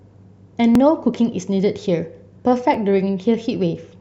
and no cooking is needed here perfect during here heat wave